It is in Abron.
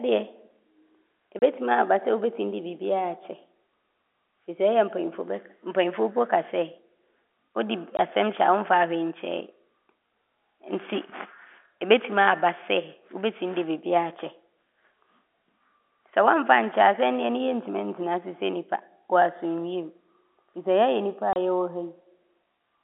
deɛ, ɔbɛtim aaba sɛ, wobɛtim de bibiaa aakyɛ firi sɛ ɔyɛ a mpanimfoɔ mpo ka sɛ,”wode asɛm kyɛ a ne womfaa hwee nkyɛeɛ” nti ɔbɛtim aaba sɛ, wobɛtim de bibiaa akyɛ. Sɛ woamfa ankyɛ a, sɛ nneɛ yɛntim ntena sɛ nnipa wɔ asomdwie mu firi sɛ yɛayɛ nnipa a yɛwɔ ha yi,